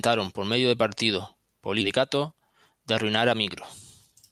intentaron por medio de partidos, políticos sindicatos, de arruinar a Migros.